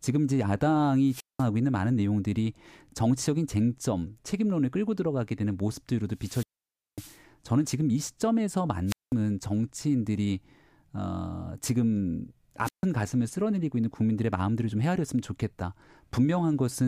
지금 이제 야당이 있는 많은 내용들이 정치적인 쟁점, 책임론을 끌고 들어가게 되는 모습들로도 저는 지금 이 시점에서만큼은 정치인들이 어, 지금 아픈 가슴을 쓸어내리고 있는 국민들의 마음들을 좀 헤아렸으면 좋겠다. 분명한 것은